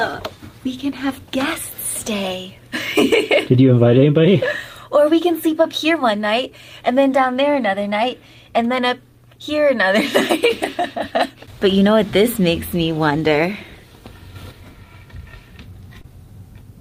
We can have guests stay. Did you invite anybody? Or we can sleep up here one night and then down there another night and then up here another night. but you know what this makes me wonder?